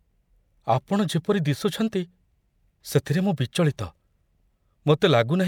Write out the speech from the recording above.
ଆପଣ ଯେପରି ଦିଶୁଛନ୍ତି, ସେଥିରେ ମୁଁ ବିଚଳିତ। ମୋତେ ଲାଗୁନାହିଁ